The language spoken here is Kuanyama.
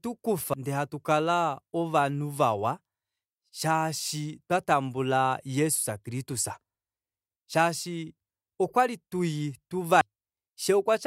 oletukufa ndee hatukala ovanhu vawa shaashi twatambula jesus christus shaashi okwali tuvai fyee okwatya